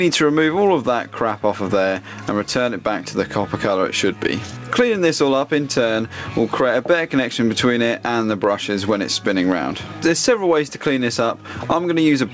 need to remove all of that crap off of there and return it back to the copper colour it should be. Cleaning this all up in turn will create a better connection between it and the brushes when it's spinning round. There's several ways to clean this up. I'm going to use a